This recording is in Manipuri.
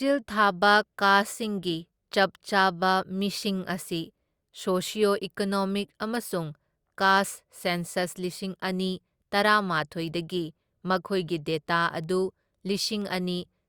ꯊꯥꯕ ꯀꯥꯁꯠꯁꯤꯡꯒꯤ ꯆꯞ ꯆꯥꯕ ꯃꯤꯁꯤꯡ ꯑꯁꯤ ꯁꯣꯁꯤꯑꯣ ꯏꯀꯣꯅꯣꯃꯤꯛ ꯑꯃꯁꯨꯡ ꯀꯥꯁꯠ ꯁꯦꯟꯁꯁ ꯂꯤꯁꯤꯡ ꯑꯅꯤ ꯇꯔꯥꯃꯥꯊꯣꯢꯗꯒꯤ ꯃꯈꯣꯢꯒꯤ ꯗꯦꯇꯥ ꯑꯗꯨ ꯂꯤꯁꯤꯡ ꯑꯅꯤ